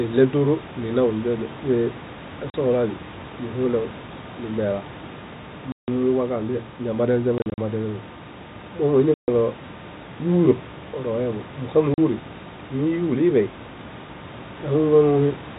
níɭetooro ninaw niźaeḃee esohulali nihunew nimbelaa, mumuḃaġaɭie ñamo adialinźemiame, adialinźemiame. Momuiniġaɭo íwuro, oroheḃo, múxamuwuri muini íwuli iḃey, áhaŋuġalõhe